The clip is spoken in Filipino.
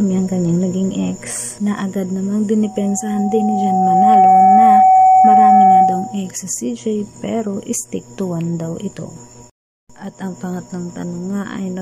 ang kanyang naging ex. Na agad namang dinipensahan din ni Jan Manalo na Marami nga daw ang CJ pero stick to one daw ito. At ang pangatlong tanong nga ay